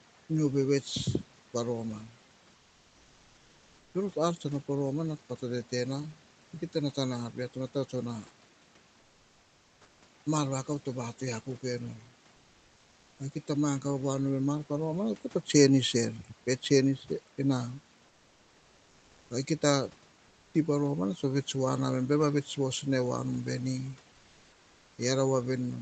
nu vevets pa romana. Kua tsa tete na kia ta nata na, arvia vata vuts, mar to vatugi vakav we nor kia ta mangava wa nor, mar pa romana to panis er, i kai ti pa romana tsa vets wa veni vets was nai veni, iara vo ven nom.